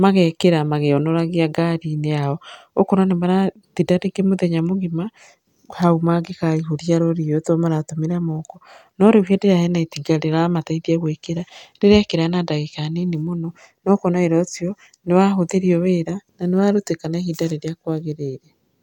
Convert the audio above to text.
magekĩra magĩonoragia ngari-inĩ yao, ũkona nĩ maratinda rĩngĩ mũthenya mũgima hau mangĩkaihũria rori iyo tondũ maratũmĩra moko. No rĩu hĩndĩ ĩrĩa hena itinga rĩramateithia gwĩkĩra rĩrekĩra na ndagĩka nini mũno, na ũkona wĩra ucio nĩ wahũthĩrio wĩra na nĩ warutĩka na ihinda rĩrĩa kwagĩrĩire.